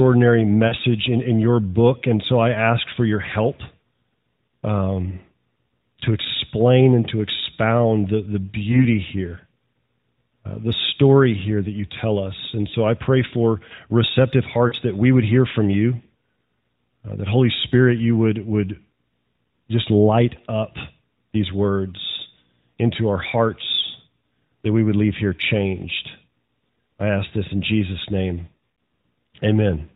extraordinary message in, in your book, and so I ask for your help um, to explain and to expound the, the beauty here uh, the story here that you tell us. And so I pray for receptive hearts that we would hear from you, uh, that Holy Spirit, you would, would just light up these words into our hearts, that we would leave here changed. I ask this in Jesus' name. Amen.